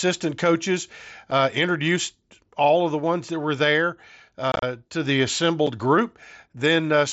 assistant coaches uh, introduced all of the ones that were there uh, to the assembled group, then uh,